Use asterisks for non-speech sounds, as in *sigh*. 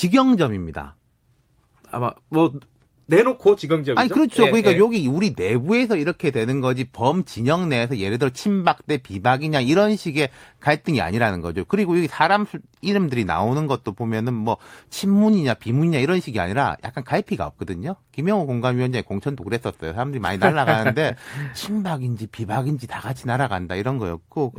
직영점입니다. 아마 뭐 내놓고 지금제이죠 아니 그렇죠. 예, 그러니까 예. 여기 우리 내부에서 이렇게 되는 거지 범 진영 내에서 예를 들어 친박 대 비박이냐 이런 식의 갈등이 아니라는 거죠. 그리고 여기 사람 이름들이 나오는 것도 보면은 뭐 친문이냐 비문이냐 이런 식이 아니라 약간 갈피가 없거든요. 김영호 공감위원장의 공천도 그랬었어요. 사람들이 많이 날아가는데 *laughs* 친박인지 비박인지 다 같이 날아간다 이런 거였고